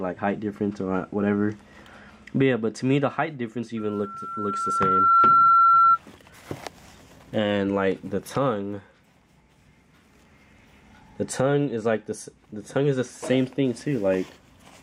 like height difference or whatever. But yeah, but to me the height difference even looked looks the same. And like the tongue, the tongue is like this. The tongue is the same thing too. Like